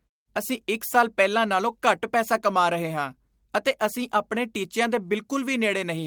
ਅਸੀਂ ਇੱਕ ਸਾਲ ਪਹਿਲਾਂ ਨਾਲੋਂ ਘੱਟ ਪੈਸਾ ਕਮਾ ਰਹੇ ਹਾਂ ਅਤੇ ਅਸੀਂ ਆਪਣੇ ਟੀਚਿਆਂ ਦੇ ਬਿਲਕੁਲ ਵੀ ਨੇੜੇ ਨਹੀ